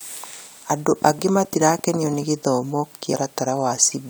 Andũ angĩ matirakenio nĩ gĩthomo kĩa mũtaratara wa CBC